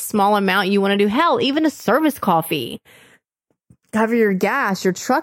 small amount you want to do. Hell, even a service coffee, cover your gas, your truck